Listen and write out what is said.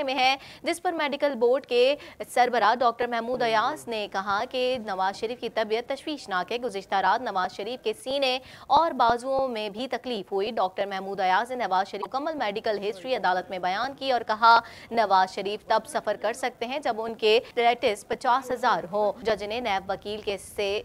میں ہے جس پر میڈیکل بورڈ کے سربراہ ڈاکٹر محمود ایاس نے کہا کہ نواز شریف کی طبیعت تشویشناک ہے گزشتہ رات نواز شریف کے سینے اور اور بازوں میں بھی تکلیف ہوئی ڈاکٹر محمود ایاز نے نواز شریف مکمل میڈیکل ہسٹری عدالت میں بیان کی اور کہا نواز شریف تب سفر کر سکتے ہیں جب ان کے ریٹس پچاس ہزار ہو جج نے نیب وکیل کے سے